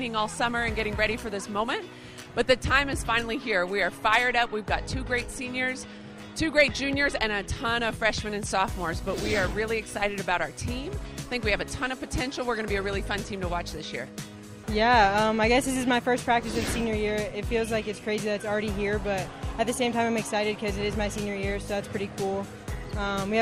all summer and getting ready for this moment, but the time is finally here. We are fired up. We've got two great seniors, two great juniors, and a ton of freshmen and sophomores, but we are really excited about our team. I think we have a ton of potential. We're going to be a really fun team to watch this year. Yeah, um, I guess this is my first practice of senior year. It feels like it's crazy that it's already here, but at the same time, I'm excited because it is my senior year, so that's pretty cool. Um, we